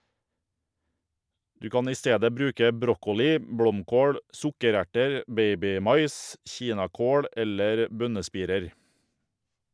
Du kan i stedet bruke brokkoli, blomkål, sukkererter, babymais, kinakål eller bønnespirer.